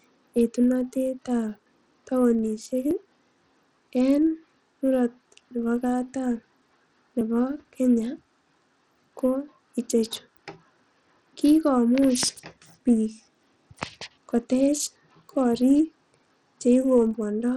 yetunotetab townishek kii en murot nebo katam nebo Kenya ko ichechu, kikomach nik kotech korik cheikobwondo